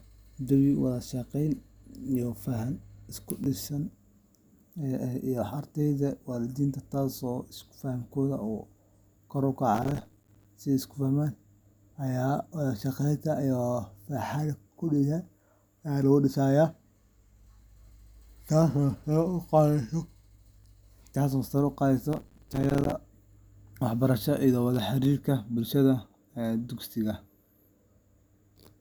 jawi wada-shaqayn iyo faham ku dhisan, taasoo sare u qaadda tayada waxbarasho iyo wada xiriirka bulshada dugsiga.